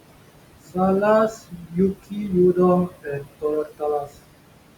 Salsa's Yaki Udon and Tortillas